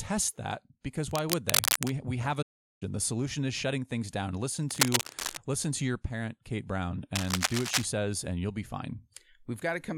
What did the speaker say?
test that because why would they? We we have a The solution is shutting things down. Listen to listen to your parent Kate Brown and do what she says and you'll be fine. We've got to come